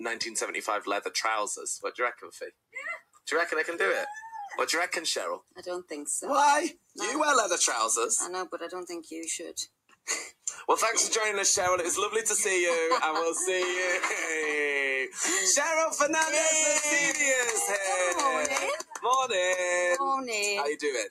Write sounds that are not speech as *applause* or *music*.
1975 leather trousers. What do you reckon, Fee? Yeah. Do you reckon I can do it? What do you reckon, Cheryl? I don't think so. Why? No. You wear leather trousers. I know, but I don't think you should. *laughs* well, thanks for joining us, Cheryl. It was lovely to see you, and we'll *laughs* see you. Cheryl Fernandez Yay. Hey. Good morning. Morning. Morning. How you doing?